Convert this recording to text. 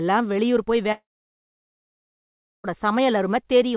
நீயெல்லாம் வெளியூர் போய் சமையல் அருமெத் தெரியும்.